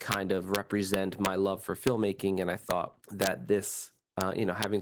kind of represent my love for filmmaking, and I thought that this. Uh, you know, having